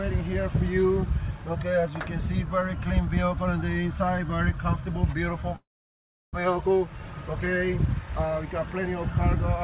waiting here for you. Okay, as you can see, very clean vehicle on the inside, very comfortable, beautiful vehicle. Okay, uh, we got plenty of cargo uh,